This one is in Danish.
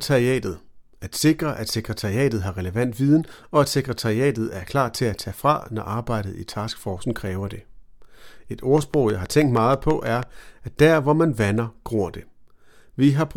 sekretariatet. At sikre, at sekretariatet har relevant viden, og at sekretariatet er klar til at tage fra, når arbejdet i taskforcen kræver det. Et ordsprog, jeg har tænkt meget på, er, at der, hvor man vander, gror det. Vi har